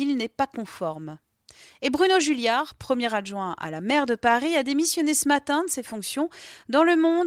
n'est pas conforme. Et Bruno Julliard, premier adjoint à la maire de Paris, a démissionné ce matin de ses fonctions. Dans Le Monde,